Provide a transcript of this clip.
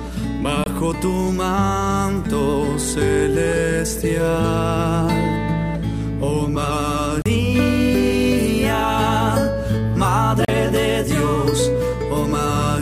bajo tu manto celestial. Oh María.